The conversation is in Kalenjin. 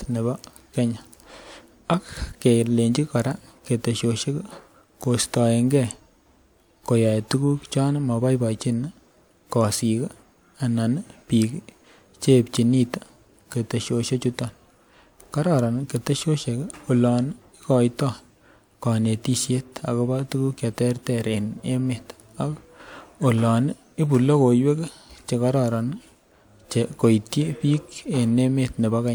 nebo Kenya ak kelenji Koraa ketesoshet kostoengee koyoe tukuk chon moboboenchin kosik kii anan nii bik cheyepchin kit ketesoshet chuton. Kororon ketesoshet olon ikoito konetishet akobo tukuk cheterter en emet ak olon ibu lokoiwek kii chekororon nii koityi bik en emoni bo